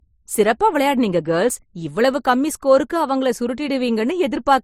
சிறப்பா விளையாடினீங்க, கேர்ள்ஸ். இவ்வளவு கம்மி ஸ்கோருக்கு அவங்கள சுருட்டிடுவீங்கன்னு எதிர்பார்க்கல.